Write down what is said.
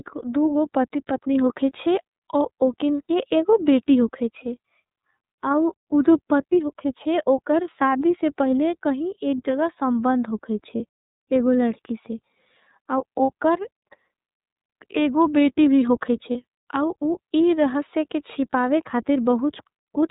दूगो पति पत्नी होकेचे और उकिनके एगो बेटी होकेचे। और उजो पती होकेचे उकर साधी से पहले कहीं एग। जगा संबन्ध होकेचे एगो लड़की से उकर एगो बेटी भी। होकेचे और वो इस रहस्य के छीपावे खातिर बहुत। कुछ